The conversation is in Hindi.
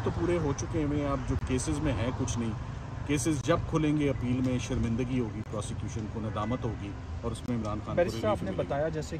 तो पूरे हो चुके हैं अब जो केसेस में हैं कुछ नहीं केसेस जब खुलेंगे अपील में शर्मिंदगी होगी प्रोसिक्यूशन को नदामत होगी और उसमें इमरान खान आपने बताया जैसे